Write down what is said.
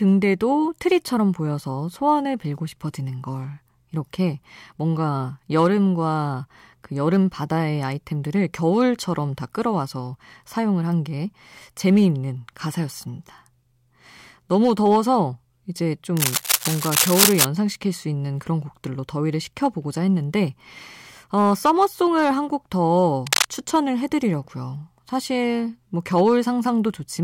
등대도 트리처럼 보여서 소원을 빌고 싶어지는 걸 이렇게 뭔가 여름과 그 여름 바다의 아이템들을 겨울처럼 다 끌어와서 사용을 한 게 재미있는 가사였습니다. 너무 더워서 이제 좀 뭔가 겨울을 연상시킬 수 있는 그런 곡들로 더위를 식혀보고자 했는데, 어, 서머송을 한곡더 추천을 해드리려고요. 사실 뭐 겨울 상상도 좋지만